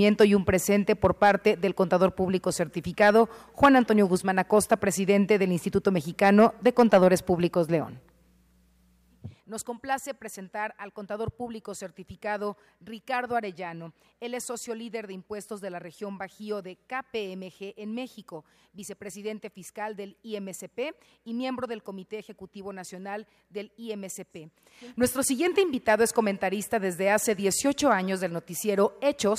y un presente por parte del contador público certificado Juan Antonio Guzmán Acosta, presidente del Instituto Mexicano de Contadores Públicos León. Nos complace presentar al contador público certificado Ricardo Arellano. Él es socio líder de impuestos de la región Bajío de KPMG en México, vicepresidente fiscal del IMCP y miembro del Comité Ejecutivo Nacional del IMCP. Nuestro siguiente invitado es comentarista desde hace 18 años del noticiero Hechos